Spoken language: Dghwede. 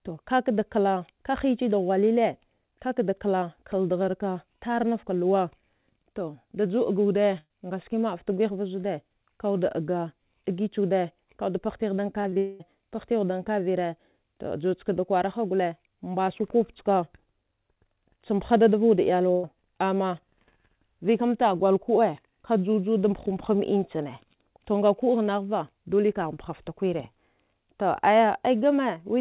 To kaka da kle, ka hiya che da ghuwalile, kaka kle kal dagho ka ta vnet ka lewa, to, ju daga wde nga ske ma'a ff fet gwe he va zu de ka wde ɗaga, degi cheede ka wde da pagh tighe de ankavire, paghetigle wde ankavire juwa chka da klewara ha gile mbasu kup chka cha mbaha de ɗva wde iyuwa rek mata ama guwl ke'e ka'e juwa da mbahu mbahe mi enje chine to nga ku'e ghang va dolle ghana mbohu, mbaha fte kuire to, aiya ai game, a mbhe ghe we